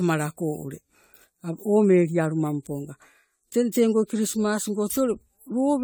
mekamalako ule omelialumamponga, teng teengo krismas go tee ule lowena